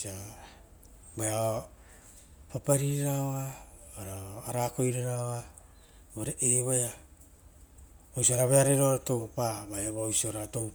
ragai paparinaravo ora koirareo a evoia osia va voea ie roaro toupa,